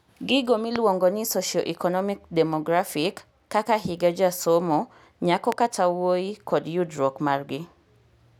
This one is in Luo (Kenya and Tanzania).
gigo miluongo ni socio-economic demographic kaka higa jasomo , nyako kata wuoyikod yudruok margi